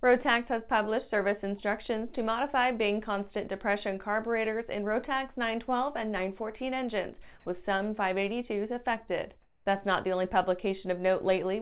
Rotax has published service instructions to modify Bing constant depression carburetors in Rotax 912 and 914 engines, with some 582s affected. That's not the only publication of note lately,